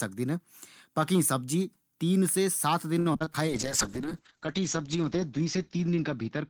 छन त यी थें तीन या चार दिन मा ही इस्तेमाल